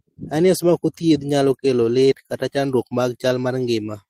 hernias ma ok othiedh nyalo kelo lit kata chandruok mag chal mar ngima